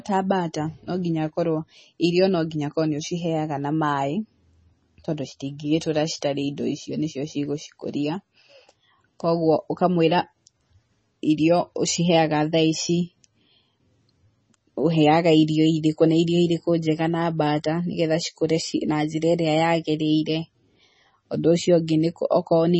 ta mbata no nginya akorwo irio no nginya akorwo nĩ ũciheaga na maĩ, tondũ citingĩgĩtũũra citarĩ indo icio nĩcio cigũcikũria, koguo ũkamwĩra irio ũciheaga thaa ici, ũheaga irio irĩkũ, nĩ irio irĩkũ njega na mbata nĩgetha cikũra na njĩra ĩrĩa yagĩrĩire, ũndũ ũcio ũngũ okorwo nĩ